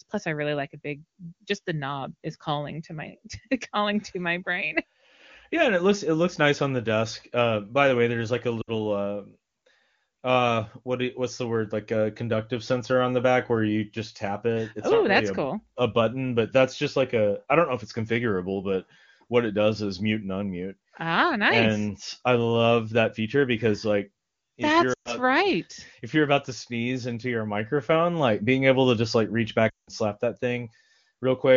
Plus, I really like a big, just the knob is calling to my calling to my brain. Yeah, and it looks it looks nice on the desk. Uh, by the way, there's like a little uh, uh, what what's the word like a conductive sensor on the back where you just tap it. It's oh, really that's a, cool. A button, but that's just like a I don't know if it's configurable, but what it does is mute and unmute. Ah, nice. And I love that feature because like if That's you're right. If you're about to sneeze into your microphone, like being able to just like reach back slap that thing real quick